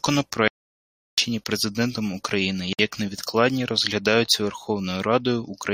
Законопроекти, визначені Президентом України як невідкладні, розглядаються Верховною Радою України